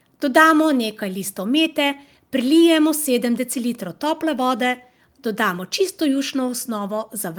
Dodamo nekaj listov mete, prilijemo sedem decilitrov tople vode, dodamo čisto jušno osnovo,